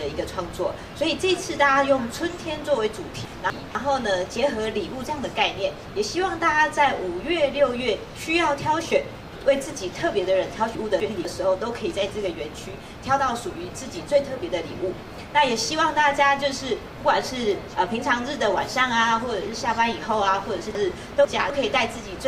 一个创作。所以这次大家用春天作为主题，然后呢，结合礼物这样的概念，也希望大家在五月、六月需要挑选。为自己特别的人挑选礼物的时候，都可以在这个园区挑到属于自己最特别的礼物。那也希望大家就是，不管是呃平常日的晚上啊，或者是下班以后啊，或者是假日，都可以带自己最